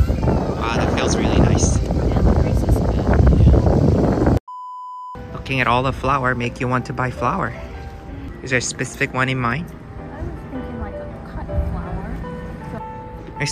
Wow, that feels really nice. Looking at all the flour make you want to buy flour. Is there a specific one in mind? I was thinking like a cut flower. So it